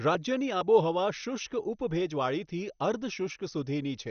રાજ્યની આબોહવા શુષ્ક ઉપ ભેજવાળીથી અર્ધ શુષ્ક સુધીની છે.